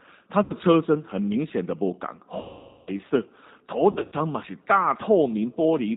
它车身很明显的波感，红色。头等舱嘛是大透明玻璃